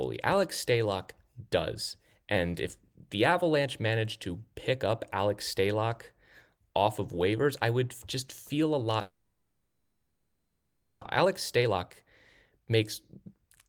goalie. Alex Stalock does. And if the Avalanche managed to pick up Alex Stalock off of waivers, I would just feel a lot Alex Stalock makes